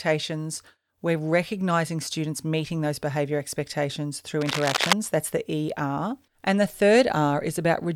expectations. We're recognizing students meeting those behavior expectations through interactions. That's the ER. And the third R is about